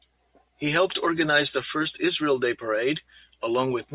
He helped organize the first Israel Day Parade, along with New